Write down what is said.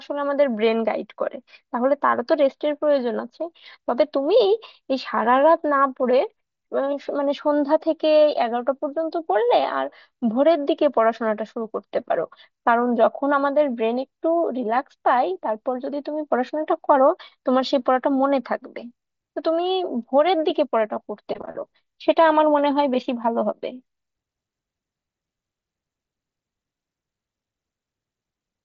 আসলে আমাদের brain guide করে তাহলে তারও তো রেস্টের প্রয়োজন আছে তবে তুমি এই সারা রাত না পড়ে আহ, স- মানে সন্ধ্যা থেকে এগারোটা পর্যন্ত পড়লে আর ভোরের দিকে পড়াশোনাটা শুরু করতে পারো কারণ যখন আমাদের ব্রেন একটু রিল্যাক্স পায় তারপর যদি তুমি পড়াশোনাটা করো তোমার সেই পড়াটা মনে থাকবে তো তুমি ভোরের দিকে পড়াটা করতে পারো সেটা আমার মনে হয় বেশি ভালো হবে